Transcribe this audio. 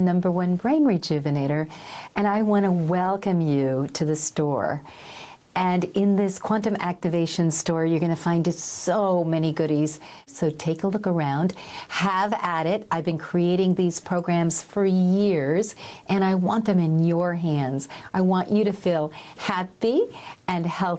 number one brain rejuvenator, and I want to welcome you to the store. And in this quantum activation store, you're going to find so many goodies. So take a look around, have at it. I've been creating these programs for years, and I want them in your hands. I want you to feel happy and